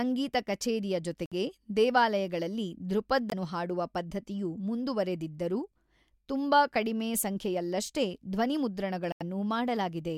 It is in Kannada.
ಸಂಗೀತ ಕಛೇರಿಯ ಜೊತೆಗೆ, ದೇವಾಲಯಗಳಲ್ಲಿ ಧ್ರುಪದ್‌ಅನ್ನು ಹಾಡುವ ಪದ್ಧತಿಯು ಮುಂದುವರೆದಿದ್ದರೂ, ತುಂಬಾ ಕಡಿಮೆ ಸಂಖ್ಯೆಯಲ್ಲಷ್ಟೇ ಧ್ವನಿಮುದ್ರಣಗಳನ್ನು ಮಾಡಲಾಗಿದೆ.